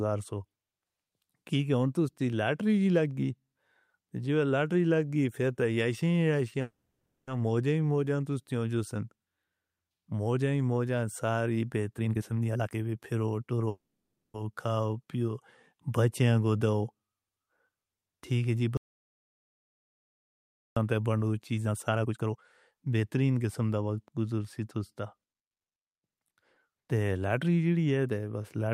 موج ساری بہترین دے سمانیا لا کے وی پھیرو تورو کھاؤ پیو۔ بچے گوداو۔ ٹھیک اے جی تے بنو چیزیں سارا کجھ کرو۔ بہترین دے سدھ دوا بزرگی سی سستا۔ تے اے لاٹری سیڑھی اے بس۔